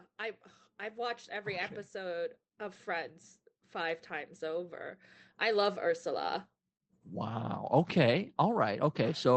i i've watched every okay. episode of friends five times over. I love Ursula. Wow. Okay. All right. Okay. So